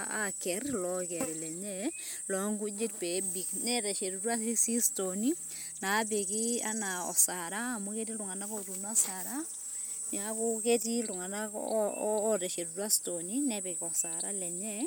aakerr ilokeri lenye, loonkujit peebik. Neteshetutua toi stooni, napiki anaa osara amu etii iltung'anak otuuno asara, neeku ketii iltung'anak oteshetutua stooni nepik osara lenye,